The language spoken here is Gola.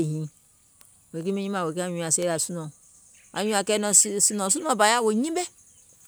hììŋ, miŋ nyimȧȧŋ wèè kiìŋ nyùùŋ nyaŋ seelȧ sunɔ̀ɔŋ, anyùùŋ nyaŋ kɛɛnɛ̀ŋ sunɔ̀ɔŋ, sunɔ̀ɔŋ bȧuŋ yaȧo wò nyimè,